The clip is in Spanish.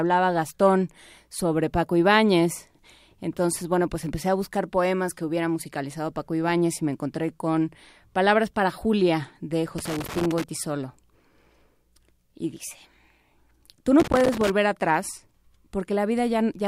hablaba Gastón sobre Paco Ibáñez. Entonces, bueno, pues empecé a buscar poemas que hubiera musicalizado Paco Ibáñez y me encontré con Palabras para Julia de José Agustín Goitisolo. Y dice, Tú no puedes volver atrás porque la vida ya,